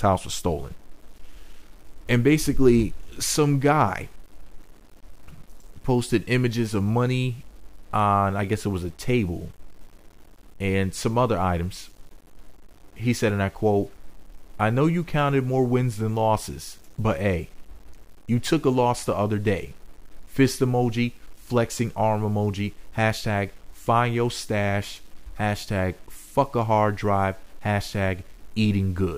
house was stolen. And basically, some guy posted images of money on, I guess it was a table and some other items. He said, and I quote, I know you counted more wins than losses, but hey, you took a loss the other day. Fist emoji, flexing arm emoji, hashtag find your stash, hashtag fuck a hard drive, hashtag eating good.